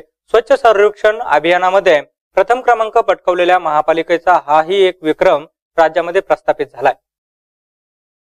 स्वच्छ सर्वेक्षण अभियानामध्ये प्रथम क्रमांक पटकवलेल्या महापालिकेचा हाही एक विक्रम राज्यामध्ये प्रस्थापित झालाय